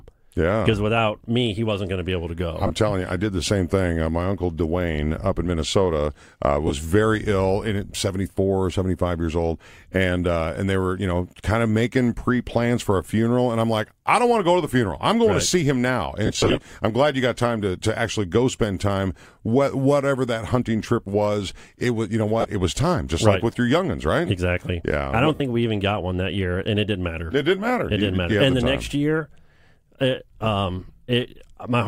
yeah. Because without me, he wasn't going to be able to go. I'm telling you, I did the same thing. Uh, my uncle Dwayne up in Minnesota uh, was very ill, in 74 or 75 years old, and uh, and they were you know kind of making pre plans for a funeral, and I'm like, I don't want to go to the funeral. I'm going right. to see him now, and so yep. I'm glad you got time to, to actually go spend time. What whatever that hunting trip was, it was you know what it was time, just right. like with your younguns, right? Exactly. Yeah. I don't well, think we even got one that year, and it didn't matter. It didn't matter. It didn't matter. You, you and the, the next year it, um, it my